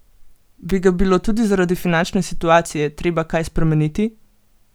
Bi ga bilo tudi zaradi finančne situacije treba kaj spremeniti?